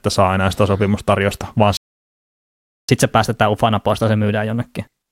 että saa enää sitä sopimustarjosta, vaan sitten se päästetään ufana pois ja se myydään jonnekin.